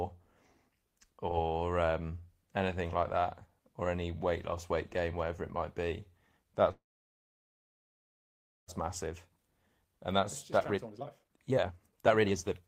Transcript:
or um, anything like that or any weight loss, weight gain, whatever it might be. That's massive and that's that really his life. Yeah, that really yeah. is the